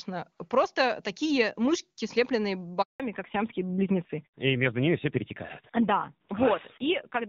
Просто такие мышки, слепленные боками, как сиамские близнецы. И между ними все перетекает. Да. Класс. Вот. И когда